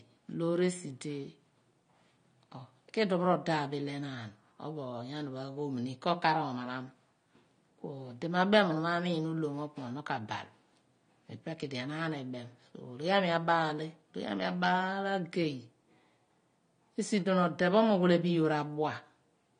wor esi di, ohi ki idum ro daph bo ilo enaan pho obo ony ani pho avhom ni ko/kar omanam ku odi ma bem mo odi ma miin ahlom mo opu odi la bal bo. Ipe ku idi enaan ebem ologhi aami abaal ni, ologhi aami abaal li agey esi iduon ode pho mu uwile bo iyoor adua